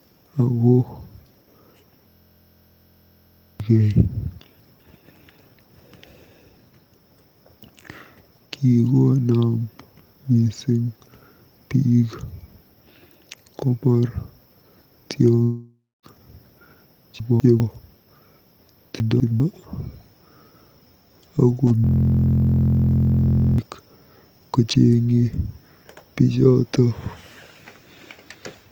ako Kikonam biik kobaar tiong'ik chebo timdo akomi kocheng'e bichotok.